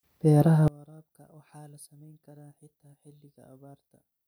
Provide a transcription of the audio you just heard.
Beeraha waraabka waxaa la samayn karaa xitaa xilliga abaarta.